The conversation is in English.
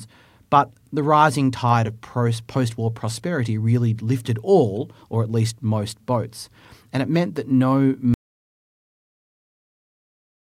but the rising tide of post war prosperity really lifted all, or at least most, boats. And it meant that no major